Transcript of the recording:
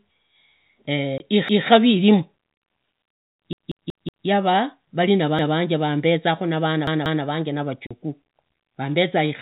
Nivashiri nivashiri, shichira vasena khumakhara gakhuzee khuvaegizanga,